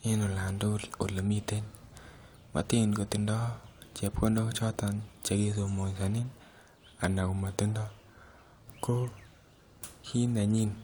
en olan tugul olemiten matin kotindoo chepkondok choton chekisomesonen ana komotindoo ko kit nenyin